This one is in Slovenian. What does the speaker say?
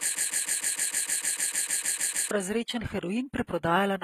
Maksut razredčen heroin preprodajala